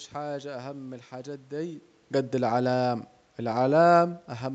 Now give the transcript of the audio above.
حاجة اهم من الحاجات دي جد العلام، العلام أهم